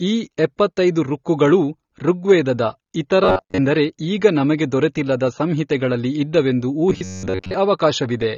ಈ ಎಪ್ಪತ್ತೈದು ಋಕ್ಕುಗಳೂ, ಋಗ್ವೇದದ ಇತರ ಎಂದರೆ ಈಗ ನಮಗೆ ದೊರೆತಿಲ್ಲದ ಸಂಹಿತೆಗಳಲ್ಲಿ ಇದ್ದವೆಂದು ಊಹಿಸುವುದಕ್ಕೆ ಅವಕಾಶವಿದೆ.